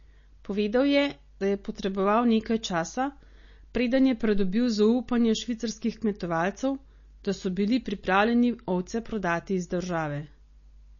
Povedal je, da je potreboval nekaj časa, preden je pridobil zaupanje švicarskih kmetovalcev, da so bili pripravljeni ovce prodati iz države.